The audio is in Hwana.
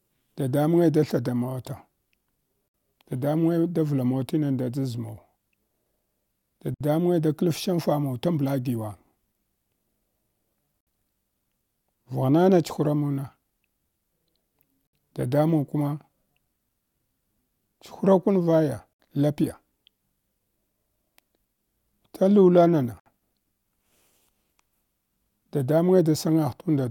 dadamung da thadamawata, dadamunge da vidamawa tinunda daʒmawa, dadamunge da kalaf sha fa mawa tambia giwang. Vaghnana churamana dadamung kuma chuhraka vinya lapiya talula nana dadamunge ɗa sangwagh tmda